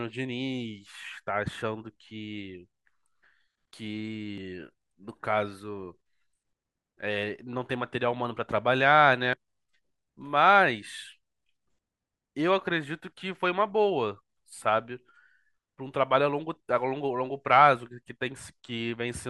no Diniz, tá achando que, que no caso, é, não tem material humano pra trabalhar, né? Mas eu acredito que foi uma boa, sabe? Pra um trabalho a longo, a longo, longo prazo, que, que, tem, se- que vem